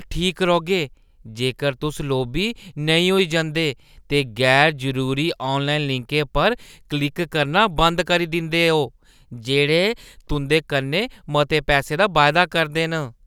ठीक रौह्‌गे जेकर तुस लोभी नेईं होई जंदे ते गैर-जरूरी ऑनलाइन लिंकें पर क्लिक करना बंद करी दिंदे ओ जेह्ड़े तुं'दे कन्नै मते पैसें दा वायदा करदे न।